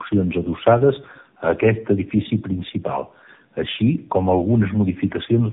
adossades a aquest edifici principal, així com algunes modificacions